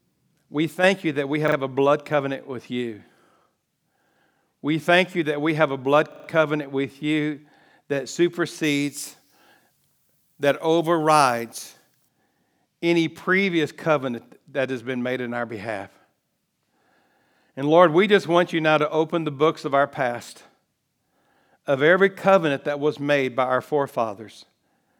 we thank you that we have a blood covenant with you. We thank you that we have a blood covenant with you that supersedes, that overrides any previous covenant that has been made in our behalf. And Lord, we just want you now to open the books of our past, of every covenant that was made by our forefathers,